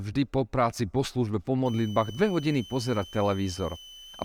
vždy po práci, po službe, po modlitbách dve hodiny pozerať televízor. A